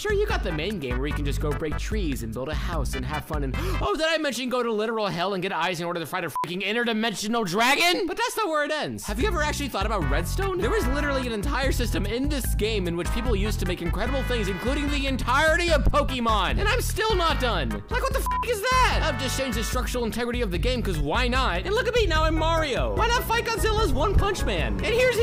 Sure, you got the main game where you can just go break trees and build a house and have fun and- Oh, did I mention go to literal hell and get eyes in order to fight a freaking interdimensional dragon? But that's not where it ends. Have you ever actually thought about redstone? There is literally an entire system in this game in which people used to make incredible things, including the entirety of Pokemon. And I'm still not done. Like, what the is that? I've just changed the structure structural integrity of the game, because why not? And look at me, now I'm Mario. Why not fight Godzilla's One Punch Man? And here's